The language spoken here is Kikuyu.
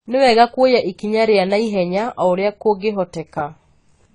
Nĩ wega kuoya ikinya rĩa na ihenya o ũrĩa kũngĩhoteka